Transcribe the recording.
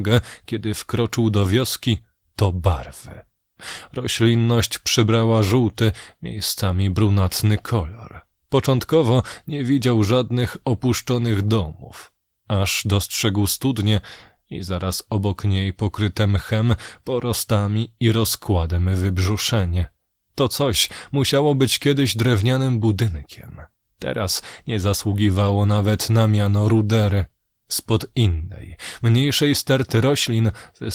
kiedy wkroczył do wioski, to barwy. Roślinność przybrała żółty, miejscami brunatny kolor. Początkowo nie widział żadnych opuszczonych domów, aż dostrzegł studnię i zaraz obok niej pokryte mchem, porostami i rozkładem wybrzuszenie. To coś musiało być kiedyś drewnianym budynkiem. Teraz nie zasługiwało nawet na miano rudery. Spod innej, mniejszej sterty roślin